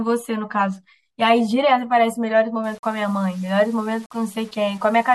você, no caso. E aí direto aparece melhores momentos com a minha mãe, melhores momentos com não sei quem, com a minha